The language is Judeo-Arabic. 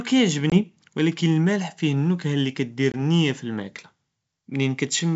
כַּאיְעְגְ׳בְּנִי, ו ולכִּין למָלֵח פִיהָא לנְכַּה לִכְּדִיר נִיַה פִי למאכְּלָה, מנִין כִּתְשְׁם